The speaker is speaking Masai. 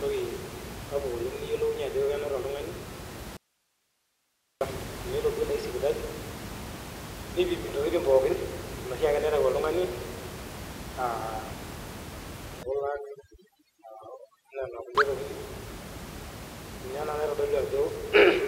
entoki sapuk oleng niyiolounye ajo kenuta oltungani tenedodua naaji sipitali, nipimi intokitin pookin enoshiiake naitayu oltungani aa; nkulak, onena kulie nitokitin, ninye naa nitodolu ajo